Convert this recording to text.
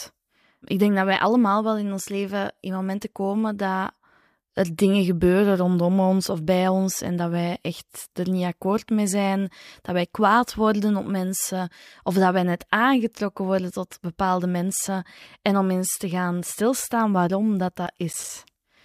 Ik denk dat wij allemaal wel in ons leven in momenten komen dat er dingen gebeuren rondom ons of bij ons en dat wij echt er niet akkoord mee zijn, dat wij kwaad worden op mensen of dat wij net aangetrokken worden tot bepaalde mensen en om eens te gaan stilstaan waarom dat dat is.